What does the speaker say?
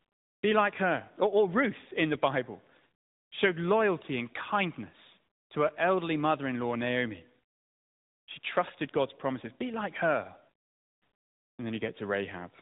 Be like her. Or, or Ruth in the Bible showed loyalty and kindness to her elderly mother in law, Naomi. She trusted God's promises. Be like her. And then you get to Rahab